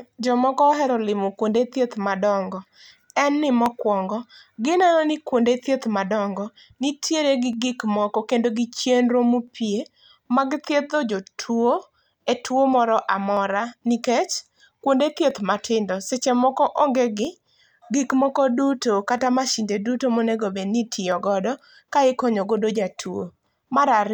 jomoko ohero limo kuonde thieth madongo en ni mokuongo gineno ni kuonde thieth madongo nitiere gi gik moko kendo gi chenro ma opie mag thiedho jotuo e tuo moro amora, nikech kuonde thieth matindo seche moko onge gi gik moko duto kata mashinde duto monego obed ni itiyo godo ka ikonyo godo jatuo. Mar